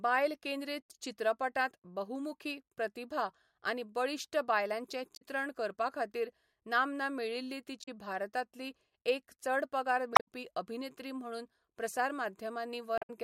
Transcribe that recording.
बायल केंद्रीत चित्रपटांत बहुमुखी प्रतिभा आनी बळिश्ट बायलांचें चित्रण करपा खातीर नामना मेळिल्ली तिची भारतांतली एक चड पगार मेळोवपी अभिनेत्री म्हणून प्रसार माध्यमांनी वर्णन